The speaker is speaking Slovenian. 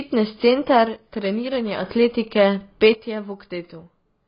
Fitnes center, treniranje atletike, petje v oktetu.